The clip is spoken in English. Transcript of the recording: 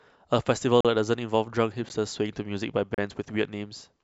A festival that doesn't involve drunk hipsters swaying to music by bands with weird names